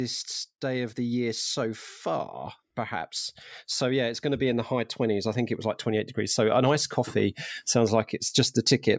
hottest day of the year so far perhaps. So yeah, it's going to be in the high 20s. I think it was like 28 degrees. So an iced coffee sounds like it's just the ticket,